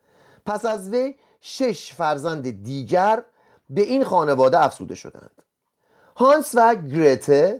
پس از وی شش فرزند دیگر به این خانواده افزوده شدند هانس و گریته